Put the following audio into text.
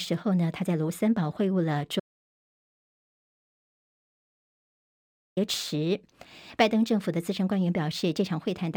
时候呢，他在卢森堡会晤了中洁篪。拜登政府的资深官员表示，这场会谈大